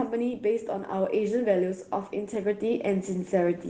company based on our Asian values of integrity and sincerity